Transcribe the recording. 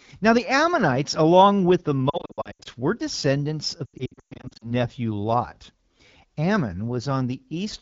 Now, the Ammonites, along with the Moabites, were descendants of Abraham's nephew Lot. Ammon was on the east